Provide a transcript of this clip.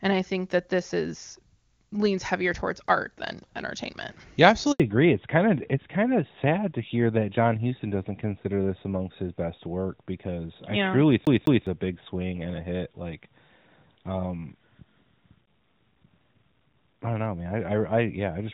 and i think that this is leans heavier towards art than entertainment. Yeah, I absolutely agree. It's kind of it's kind of sad to hear that John Huston doesn't consider this amongst his best work because I yeah. truly think a big swing and a hit. Like, um, I don't know, man. I, I, I yeah, I just